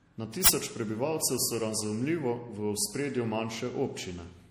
Na tisoč prebivalcev so razumljivo v ospredju manjše občine.